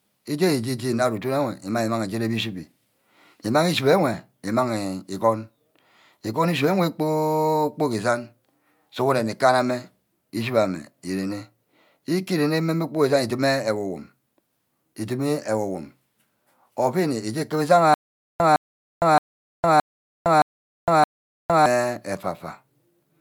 ije-je-je unad udun ewe ímang uju urep îshibe. ímang íshibe enwe îmaghe igon. igon ishibe ewe kpor-kpork ísan sughuren íkanname íshibe erenne. íkíren-neme kpor-kpork ísan ídímme ewor-wom. îdímí ewor-wom ouini udume ke ijaha mme effa-fa.